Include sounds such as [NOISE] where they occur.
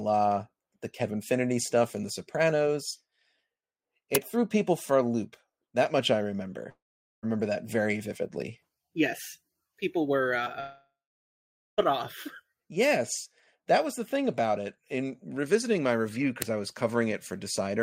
la the Kevin Finnerty stuff in The Sopranos. It threw people for a loop. That much I remember. remember that very vividly yes, people were uh, put off. [LAUGHS] Yes, that was the thing about it. In revisiting my review, because I was covering it for Decider